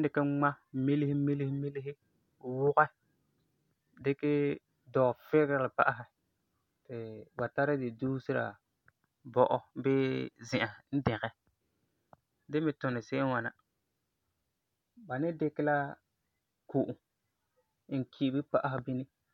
dikɛ ŋma, milese milese milese, wugɛ, dikɛ dɔɔ figelɛ di pa'asɛ ti ba tara di duusera bɔ'ɔ bii zi'an n dɛgɛ. Di me tuni tuni se'em n ŋwana; ba ni dikɛ la ko'om, iŋɛ ki'ibo pa'asɛ bini,